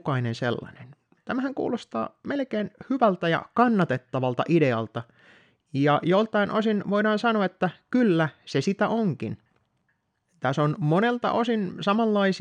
sellainen. Tämähän kuulostaa melkein hyvältä ja kannatettavalta idealta, ja joltain osin voidaan sanoa, että kyllä, se sitä onkin. Tässä on monelta osin samanlaisia